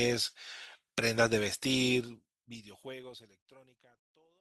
prendas de vestir, videojuegos, electrónica, todo